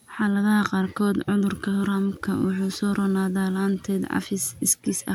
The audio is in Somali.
Xaaladaha qaarkood, cudurka Gorhamka wuu soo roonaadaa la'aanteed (cafis iskiis